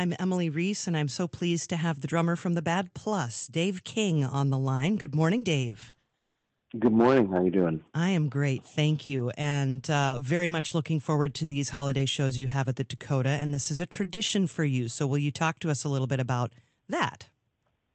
I'm Emily Reese, and I'm so pleased to have the drummer from the Bad Plus, Dave King, on the line. Good morning, Dave. Good morning. How are you doing? I am great. Thank you. And uh, very much looking forward to these holiday shows you have at the Dakota. And this is a tradition for you. So, will you talk to us a little bit about that?